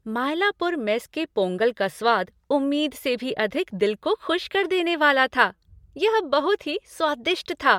Mylapore mess के पोंगल का स्वाद उम्मीद से भी अधिक दिल को खुश कर देने वाला था। यह बहुत ही स्वादिष्ट था।